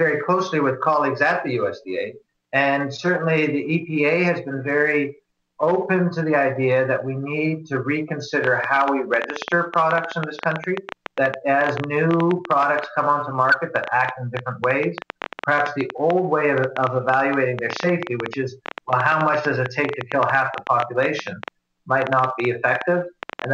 very closely with colleagues at the USDA. And certainly the EPA has been very open to the idea that we need to reconsider how we register products in this country, that as new products come onto market that act in different ways, perhaps the old way of, of evaluating their safety, which is, well, how much does it take to kill half the population, might not be effective and